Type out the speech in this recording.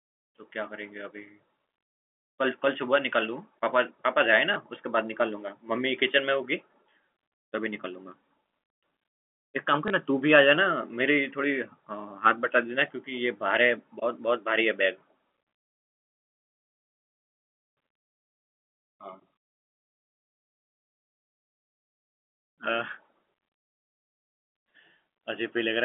तो क्या करेंगे अभी कल कल सुबह निकल लूँ पापा पापा जाए ना उसके बाद निकल लूंगा मम्मी किचन में होगी तभी निकल लूंगा एक काम करना तू भी आ जाना मेरी थोड़ी अ, हाथ बटा देना क्योंकि ये भार है बहुत बहुत भारी है बैग हाँ अ, अजीब भी लग